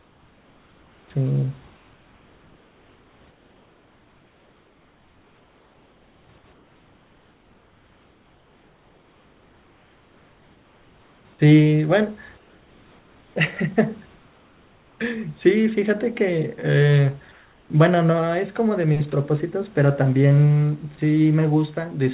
Sí. Sí, bueno. Sí, fíjate que, eh, bueno, no es como de mis propósitos, pero también sí me gusta,